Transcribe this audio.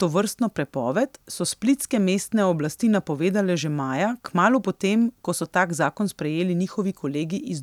tovrstno prepoved, so splitske mestne oblasti napovedale že maja, kmalu po tem, ko so tak zakon sprejeli njihovi kolegi iz